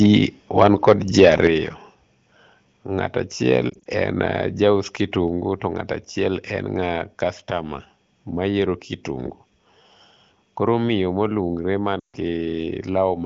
ji, wan kod ji ariyo, ng'ato achiel en jaus kitungu to ng'ato ahiel en custiomer mayiero kitungu. Koro miyo molung're man gi law